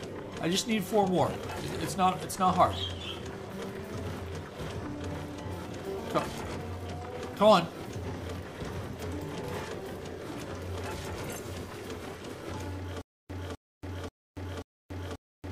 I just need four more it's not it's not hard. Come, come on.